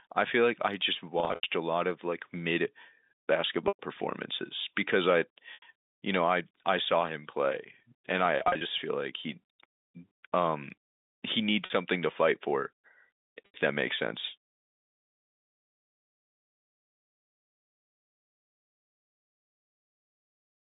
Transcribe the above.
I feel like I just watched a lot of like mid basketball performances because I, you know, I I saw him play, and I I just feel like he um, he needs something to fight for, if that makes sense.